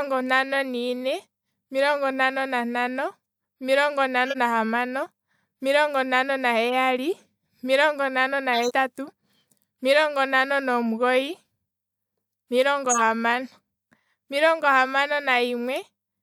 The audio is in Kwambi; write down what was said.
ntano niine, omilongo ntano nantano, omilongo ntano nahamano, omilongo ntano naheyali, omilongo ntano nahetatu, omilongo ntano nomugoyi, omilongo hamano, omilongo hamano nahimwe,